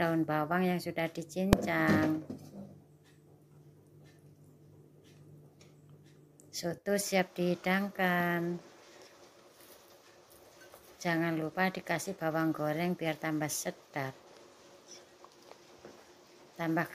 daun bawang yang sudah dicincang Soto siap dihidangkan. Jangan lupa dikasih bawang goreng biar tambah sedap. Tambahkan